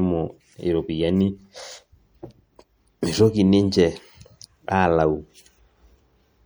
iropiyiani mitoki ninche alau